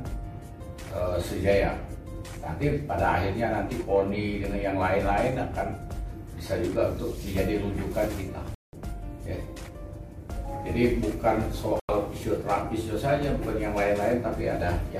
uh, eh, sejaya. Nanti pada akhirnya nanti Poni dengan yang lain-lain akan bisa juga untuk menjadi rujukan kita. Jadi bukan soal fisioterapi saja, bukan yang lain-lain, tapi ada yang